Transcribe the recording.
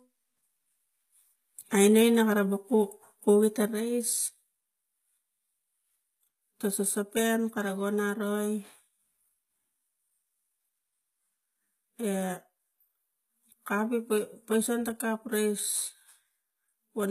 aino ina kara bukbuk buke ta rais ta sosopan von aroi e kapi pai, pai sang ta kap rais, voneng